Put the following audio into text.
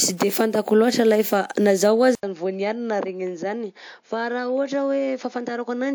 Tsy de fantako loatra alay fa na zaho koà aza vao niany naharegny anjany fa raha ohatra hoe fafantarako ananjy